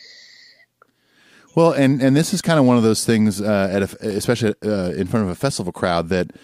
Well, and and this is kind of one of those things, uh, at a, especially uh, in front of a festival crowd, that